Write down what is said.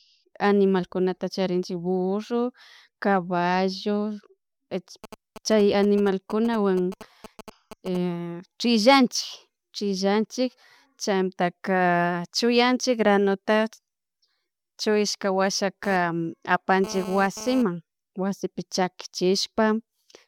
animalkunakunta charinchin burro, caballo, chay animalkunawan trillanchik trillanchik chantaka chuyanchik granota, chuyashka washaka apanchik wasiman wasipi chakichishpa